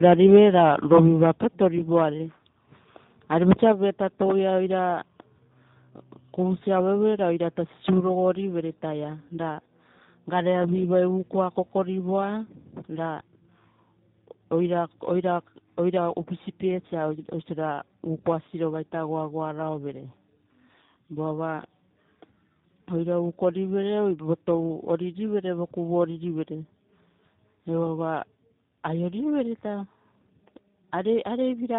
vera rivere ra oira roviri. Ari vosa vetatou ia oira kuvusia aveuvere ra oira sisiu rogorive re, ra garea vivai kokori vere ukoavai oira tupitupi piesa, ra ukoasirova goagioa raovere goagioa ra overe. Voava oira ukorive vokuvu oririveve, voava oira ukorive vokuvu oririveve, ra va aiorivere areivira